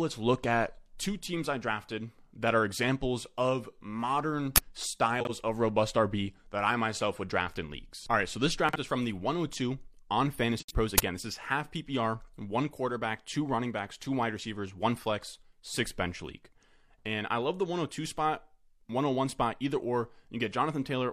let's look at two teams I drafted that are examples of modern styles of robust RB that I myself would draft in leagues. All right, so this draft is from the 102 on Fantasy Pros. Again, this is half PPR, one quarterback, two running backs, two wide receivers, one flex, six bench league. And I love the 102 spot, 101 spot, either or. You get Jonathan Taylor